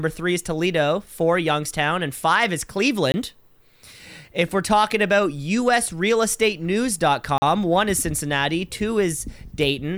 three is Toledo. Four, Youngstown, and five is Cleveland. If we're talking about USRealEstateNews.com, one is Cincinnati, two is Dayton,